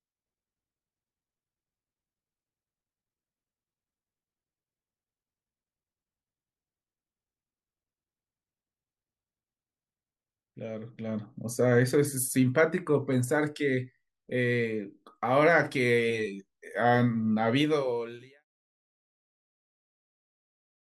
Claro, claro. O sea, eso es simpático pensar que eh, ahora que han habido oleadas de todo lo que es ahora el tema